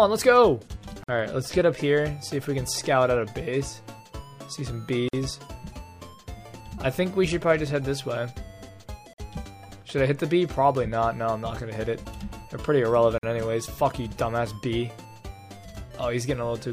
on, let's go. All right, let's get up here. See if we can scout out a base. See some bees. I think we should probably just head this way. Should I hit the bee? Probably not. No, I'm not gonna hit it. They're pretty irrelevant anyways. Fuck you, dumbass bee. Oh, he's getting a little too